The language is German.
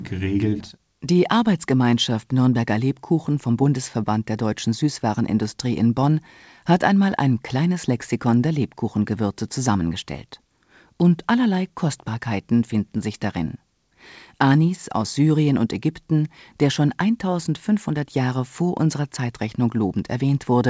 geregelt. Die Arbeitsgemeinschaft Nürnberger Lebkuchen vom Bundesverband der deutschen Süßwarenindustrie in Bonn hat einmal ein kleines Lexikon der Lebkuchengewürze zusammengestellt. Und allerlei Kostbarkeiten finden sich darin. Anis aus Syrien und Ägypten, der schon 1500 Jahre vor unserer Zeitrechnung lobend erwähnt wurde,